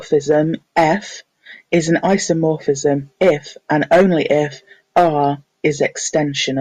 "F" is an isomorphism if and only if "R" is extensional.